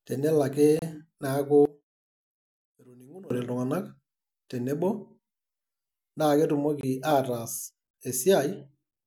tenelo ake neeku etoning'unote iltung'anak tenebo naa ketumoki ataas esiai.